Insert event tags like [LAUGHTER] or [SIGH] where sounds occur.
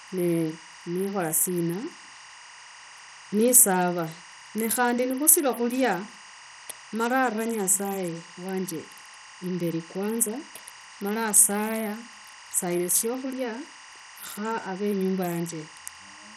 ne, nikhola sina nisava. Ne khandi ni khusiri khulya mara raa nyasaye wanje imberi kwanza, mala saya. Sayira syakhulya kha aveinyumba yanje [NOISE]